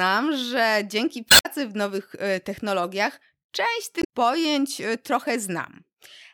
że dzięki pracy w nowych e, technologiach część tych pojęć e, trochę znam.